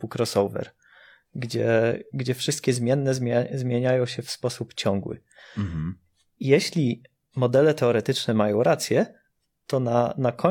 crossover, gdzie, gdzie wszystkie zmienne zmieniają się w sposób ciągły. Mhm. Jeśli modele teoretyczne mają rację, to na, na